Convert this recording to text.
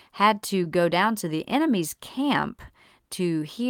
had to go down to the enemy's camp to